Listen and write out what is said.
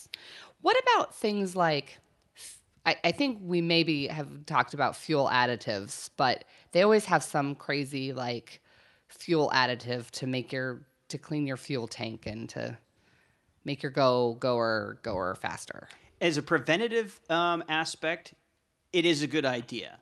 What about things like I, I think we maybe have talked about fuel additives, but they always have some crazy like fuel additive to make your to clean your fuel tank and to make your go goer goer faster. As a preventative um, aspect, it is a good idea.